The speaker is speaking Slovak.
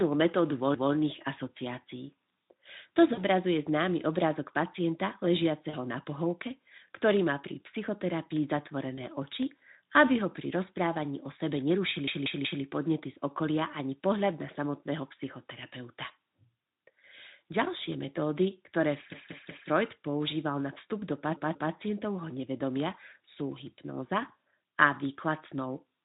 metódu voľných asociácií – to zobrazuje známy obrázok pacienta ležiaceho na pohovke, ktorý má pri psychoterapii zatvorené oči, aby ho pri rozprávaní o sebe nerušili podnety z okolia ani pohľad na samotného psychoterapeuta. Ďalšie metódy, ktoré Freud používal na vstup do pacientovho nevedomia, sú hypnóza a výklad snov.